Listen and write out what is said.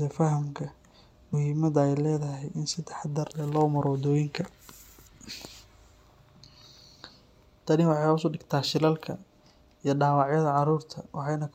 fahamka muhiimadda ay leedahay in si taxadar leh loo maro waddooyinka. Tani waxay hoos u dhigtaa shilalka iyo dhaawacyada carruurta, waxayna